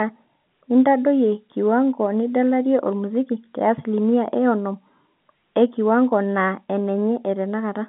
intadoi kiwango nidalarie olmusiki te asilimia ee onom ee kiwango naa enenye ee tanakata